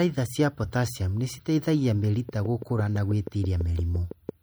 Bataraitha cia potassiamu nĩciteithagia mĩrita gũkũra na gwĩtiria mĩrimũ